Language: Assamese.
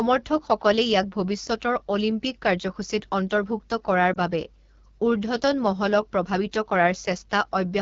সমৰ্থকসকলে ইয়াক ভৱিষ্যতৰ অলিম্পিক কাৰ্য্যসূচীত অন্তৰ্ভুক্ত কৰাৰ বাবে ঊৰ্ধ্বতন মহলক প্ৰভাৱিত কৰাৰ চেষ্টা